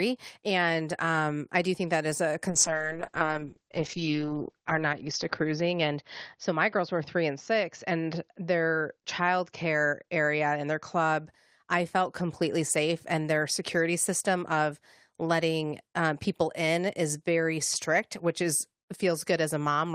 and um, I do think that is a concern um, if you are not used to cruising. And so my girls were three and six, and their childcare area and their club, I felt completely safe, and their security system of letting um, people in is very strict, which is feels good as a mom,